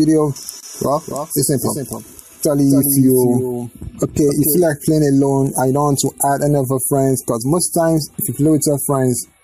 video well it's simple actually if you okay if you like playing alone and you don't want to add any other friends because most times if you play with your friends